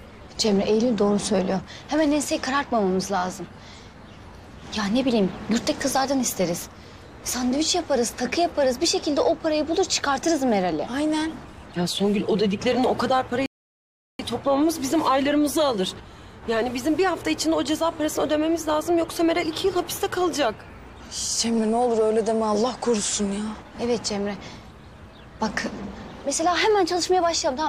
Cemre Eylül doğru söylüyor. Hemen enseyi karartmamamız lazım. Ya ne bileyim yurttaki kızlardan isteriz. Sandviç yaparız, takı yaparız. Bir şekilde o parayı bulur çıkartırız Meral'i. Aynen. Ya Songül o dediklerinin o kadar parayı toplamamız bizim aylarımızı alır. Yani bizim bir hafta içinde o ceza parasını ödememiz lazım. Yoksa Meral iki yıl hapiste kalacak. Cemre ne olur öyle deme Allah korusun ya. Evet Cemre. Bak mesela hemen çalışmaya başlayalım tamam.